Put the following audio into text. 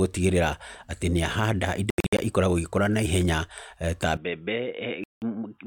gũtigĩrĩra atĩ nĩ ahanda indo iria ikoragwo igĩkũra na ihenya, ta mbembe mũ